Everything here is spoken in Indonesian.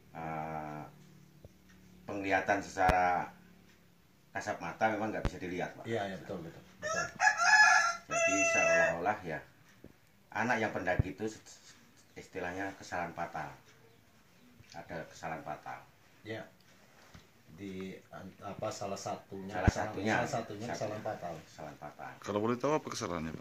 uh, penglihatan secara kasat mata memang nggak bisa dilihat pak iya ya, betul betul, betul. jadi seolah-olah ya anak yang pendaki itu istilahnya kesalahan fatal ada kesalahan fatal ya di apa salah satunya salah satunya salah satunya kesalahan fatal kesalahan fatal kalau boleh tahu apa kesalahannya pak